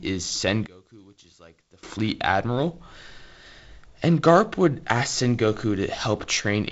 is Sengoku, which is like the fleet admiral. And Garp would ask Sengoku to help train